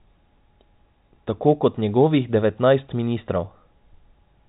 Tako kot njegovih devetnajst ministrov.